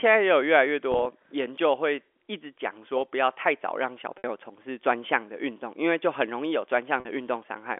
现在也有越来越多研究会一直讲说，不要太早让小朋友从事专项的运动，因为就很容易有专项的运动伤害